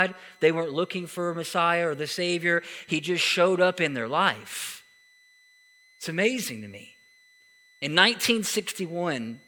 they weren't looking for a Messiah or the Savior. He just showed up in their life. It's amazing to me. In 1961,